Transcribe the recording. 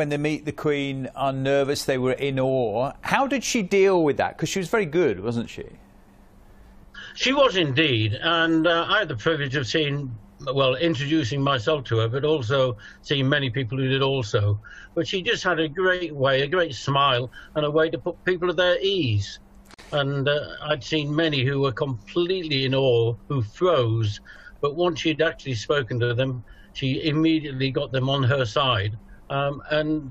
they meet the Queen, are nervous. They were in awe. How did she deal with that? Because she was very good, wasn't she? She was indeed. And uh, I had the privilege of seeing, well, introducing myself to her, but also seeing many people who did also. But she just had a great way, a great smile, and a way to put people at their ease. And uh, I'd seen many who were completely in awe, who froze. But once she'd actually spoken to them, she immediately got them on her side, um, and